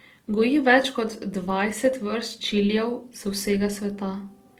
Goji več kot dvajset vrst čilijev z vsega sveta.